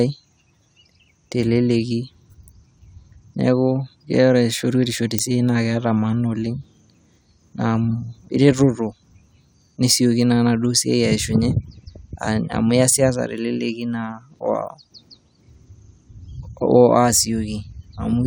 teleleki niaku ore shoruetisho tesiai naa keeta maana oleng amu ireteto nesioki naaa enaduo siai aishunye amu iyasiyasa teleleki naa oh, asioki amu